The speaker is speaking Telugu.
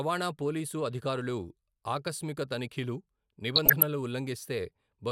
రవాణా పోలీసు అధికారుల ఆకస్మిక తనిఖీలు, నిబంధనలు ఉల్లంఘిస్తే,